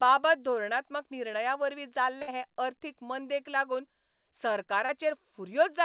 बाबत धोरणात्मक निर्णयांवरवीं जाल्ले हे अर्थीक मंदेक लागून सरकाराचेर फुर्योझ